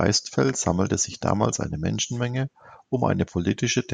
Heiligengeistfeld sammelte sich damals eine Menschenmenge, um eine politische